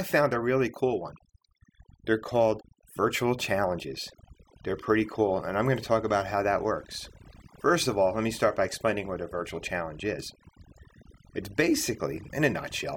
found a really cool one. They're called virtual challenges. They're pretty cool, and I'm going to talk about how that works. First of all, let me start by explaining what a virtual challenge is. It's basically, in a nutshell,